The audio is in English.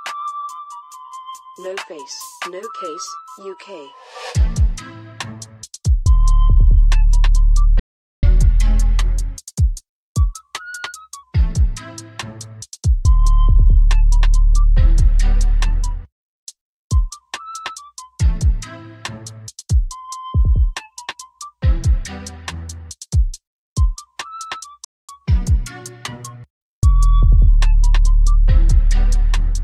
No face, no case, UK.